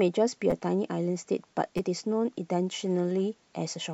may just be A tiny island state but IT is known internationally as A